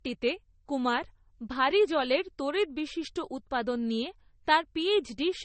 কুমার ভারী জলের তড়িৎ বিশিষ্ট উৎপাদন নিয়ে তাঁর পিএইচডি